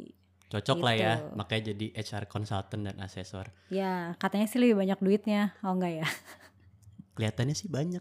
cocok gitu. lah ya gitu. makanya jadi HR consultant dan asesor ya katanya sih lebih banyak duitnya oh enggak ya kelihatannya sih banyak